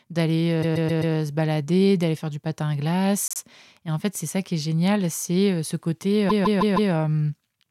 d'aller euh, se balader, d'aller faire du patin à glace. Et en fait, c'est ça qui est génial, c'est ce côté